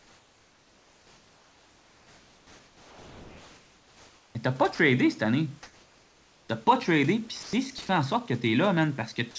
T'es pas chanceux avec les blessures. Je vais te le donner. Mais t'as pas tradé cette année. T'as pas tradé, puis c'est ce qui fait en sorte que tu es là, man, parce que tu